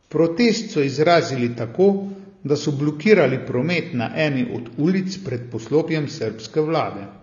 Protest so izrazili tako, da so blokirali promet na eni od ulic pred poslopjem srbske vlade.